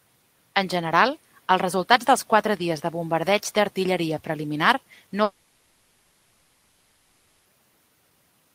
En general, els resultats dels quatre dies de bombardeig d'artilleria preliminar no